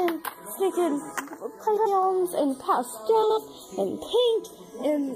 and sticking crayons, and pastels, and paint, and